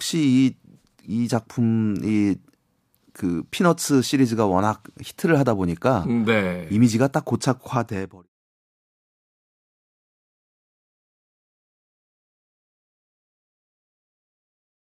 역시 이, 이 작품 이 그 피너츠 시리즈가 워낙 히트를 하다 보니까 음, 네. 이미지가 딱 고착화돼 버린 듯한 느낌이 들어요. 근데 어쨌든 이 찰리 브라운 크리스마스라는 이 작품은 1965년에